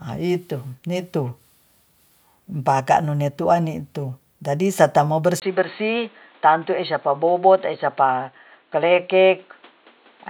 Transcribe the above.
A itu nitu bakanunetuan nitu jadi serta mobersih-bersih tantu e sapa bobot sapa kelekek